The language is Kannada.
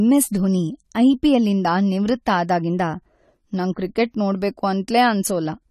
ಎಂ.ಎಸ್.ಧೋನಿ ಐ.ಪಿ.ಎಲ್‌.ಇಂದ ನಿವೃತ್ತ ಆದಾಗಿಂದ, ನಂಗ್‌ ಕ್ರಿಕೆಟ್‌ ನೋಡ್ಬೇಕು ಅಂತ್ಲೇ ಅನ್ಸೋಲ್ಲ..